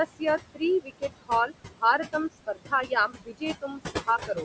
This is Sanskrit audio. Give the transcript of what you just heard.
तस्य त्री विकेट् हाल् भारतं स्पर्धायां विजेतुं सहाकरोत्।